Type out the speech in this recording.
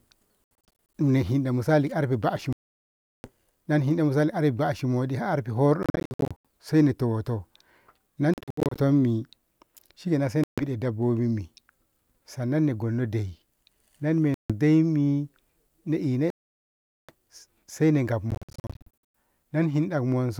na hinɗa misali arfe bashumoɗi, na in hinɗa karfe bashumoɗi arfa hordo ito saina te woto na intuko wotummi shikenan saina biɗa dabbobimi sannan gonno de'i na in meno de'immi na ina sai- saina gab monsum na inhiɗa ki monsum